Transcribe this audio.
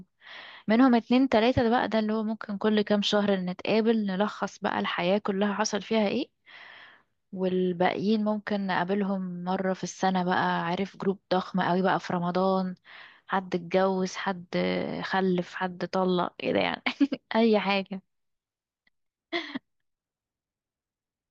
منهم اتنين تلاتة ده بقى ده اللي هو ممكن كل كام شهر نتقابل نلخص بقى الحياة كلها حصل فيها ايه والباقيين ممكن نقابلهم مرة في السنة بقى عارف جروب ضخم قوي بقى في رمضان حد اتجوز حد خلف حد طلق كده يعني أي حاجة